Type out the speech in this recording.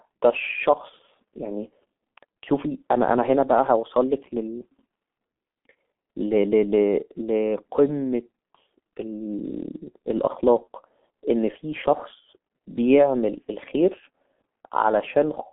الشخص يعني تشوفي انا انا هنا بقى هوصلك لل ل... ل... ل... لقمة ال... الاخلاق ان في شخص بيعمل الخير علشان